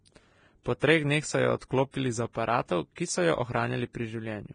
Po treh dneh so jo odklopili z aparatov, ki so jo ohranjali pri življenju.